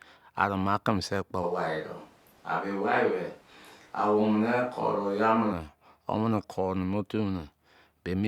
ari, maa kimise kpọ wai do. Abe wai be, awou mini ko do yai mini womini ko nimi otu mini. Bei mi